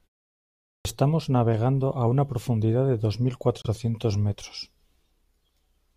estamos navegando a una profundidad de dos mil cuatrocientos metros.